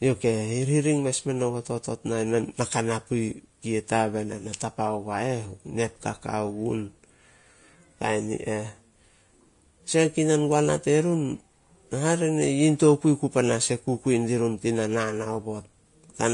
Youh ke hirhiring mes meno go totot na, na ka na pui Kieta be na na tapa ogua eh, nep kakao gun, kain i eh. Kinan gua na terun, hare ne, yin tokui ku panas e kukui dirun tina naan aobot,